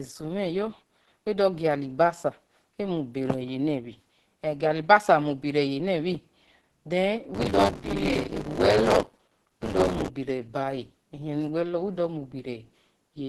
zumhen-yo-fo wi-do-gia-alubasa go then ebu-uwe-lor uwi-do-mubire-bale ebu-welor,